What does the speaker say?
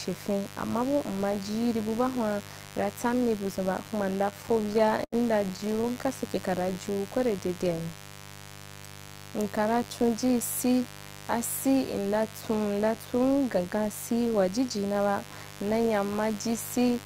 shefeu amma bum nmaji yirī bu baa hun’a ra tsammai buzun ba, kuma nda fovya ndajiu nka sake kara jiu kwende dede ani, nka tsuji si asi nra tsun nra tsun gan gan si wagiji nabe, n nya m maji si,